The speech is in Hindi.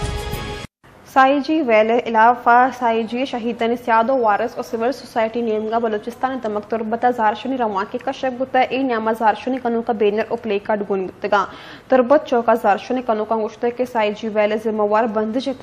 साई जी वेल इलाफा साई जी शहीद सियादो वारस और सिविल सोसाइटी नेमगा बलोचिस्तान दमक तुरबता जारशुनी रवा के कश्यप गुता ए न्यामा जारशुनी कनू का बेनर उपले का डुगुन गुतगा तुरबत चौका जारशुनी कनू का गुश्ते के साई जी वेल जिम्मेवार बंदिश